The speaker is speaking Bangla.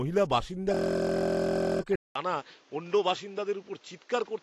মহিলা বাসিন্দাকে টানা অন্য বাসিন্দাদের ওপর চিৎকার করতে শোনাটা অসহ্যকর